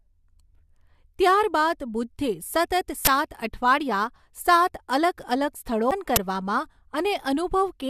ત્યારબાદ બુદ્ધે સતત સાત અઠવાડિયાં સાત અલગ અલગ સ્થળો ધ્યાન કરવામાં અને અનુભવ